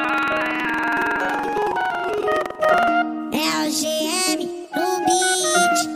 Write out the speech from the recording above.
É o GM no beat,